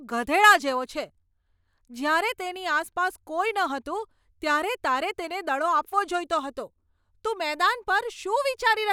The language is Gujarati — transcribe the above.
ગધેડા જેવો છે. જ્યારે તેની આસપાસ કોઈ નહોતું ત્યારે તારે તેને દડો આપવો જોઈતો હતો. તું મેદાન પર શું વિચારી